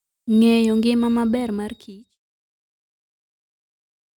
Ng'eyo ngima maber mar Kich nyalo reso ngima ji mang'eny.